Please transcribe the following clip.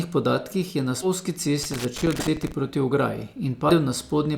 podatkih, je na spolzki cesti začel drseti proti ograji in padel na spodnje